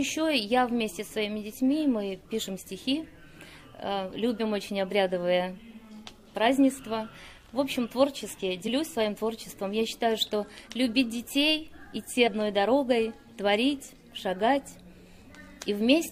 еще я вместе с своими детьми, мы пишем стихи, э, любим очень обрядовые празднества. В общем, творчески, делюсь своим творчеством. Я считаю, что любить детей, идти одной дорогой, творить, шагать и вместе